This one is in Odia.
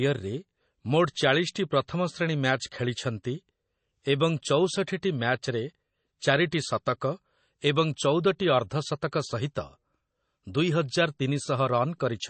କ୍ୟାରିଅରରେ ମୋଟ ଚାଳିଶଟି ପ୍ରଥମ ଶ୍ରେଣୀ ମ୍ୟାଚ୍ ଖେଳିଛନ୍ତି, ଏବଂ ଚଉଷଠିଟି ମ୍ୟାଚ୍‌ରେ ଚାରିଟି ଶତକ ଏବଂ ଚଉଦଟି ଅର୍ଦ୍ଧଶତକ ସହିତ ଦୁଇହଜାର୍‌ ତିନିଶହ ରନ୍